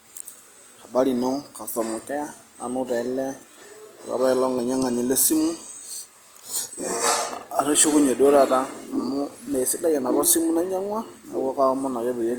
habari ino customer care nanu taa ele olopa ai olong ainyang'anyi lesimu, atushukunye duo taata amu mesidai enopa simu nainyang'ua, neaku kaomon ake